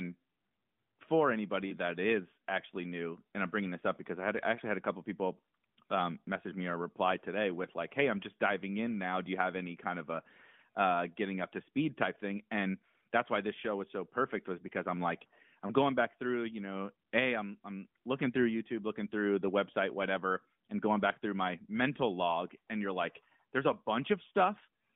for anybody that is actually new, and I'm bringing this up because I had actually had a couple people um, messaged me or reply today with like, "Hey, I'm just diving in now. Do you have any kind of a uh, getting up to speed type thing?" And that's why this show was so perfect was because I'm like, I'm going back through, you know, a I'm I'm looking through YouTube, looking through the website, whatever, and going back through my mental log, and you're like, there's a bunch of stuff,